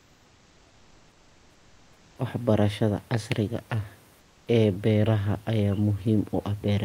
Waxbarashada casriga ah ee beeraha ayaa muhiim u ah